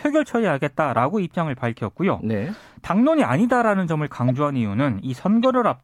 표결 처리하기 하겠다라고 입장을 밝혔고요. 네. 당론이 아니다라는 점을 강조한 이유는 이 선거를